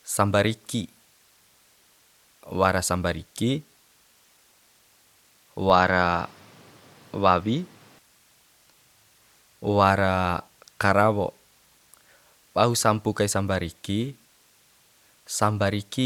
sambariki wara sambariki wara wawi wara karawo pahu sambu kai sambariki sambariki